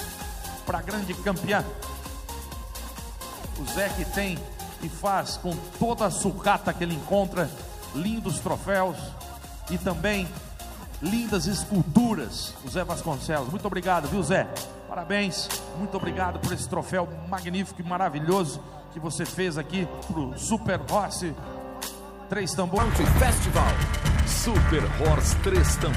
para a grande campeã. O Zé que tem e faz com toda a sucata que ele encontra lindos troféus e também lindas esculturas. O Zé Vasconcelos, muito obrigado, viu, Zé? Parabéns, muito obrigado por esse troféu magnífico e maravilhoso que você fez aqui para o Super Rossi Três Tambores Country Festival. Super Horse Três